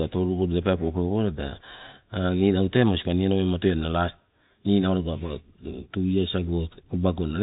tolulu goi loida peepo wiluwaloda. ninau tee moska ni onomemumatoienna last ninawalogo about two years ago kobagonna